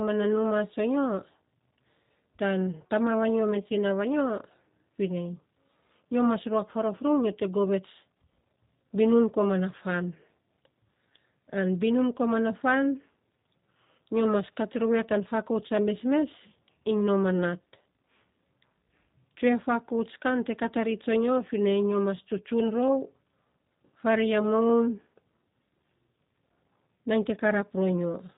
koman a numaa tsonyo tan tama vanyo me tsina vanyo finei nyo mas ruak faarof rou nyo te govets binun koman na fan. An binun koman na fan, nyo mas kat rou ya, tan fakauts a mesmes iny nom a nat. Tsue fakouts kan te kat a ri tsonyo finei, nyo mas tsutsun rou faarei a moun, nainy te karap ronyo.